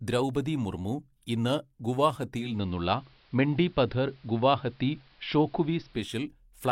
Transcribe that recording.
ദ്രൗപതി മുർമു ഇന്ന് ഗുവാഹത്തിയിൽ നിന്നുള്ള മെണ്ടിപഥർ ഗുവാഹത്തി ഷോഖുവി സ്പെഷ്യൽ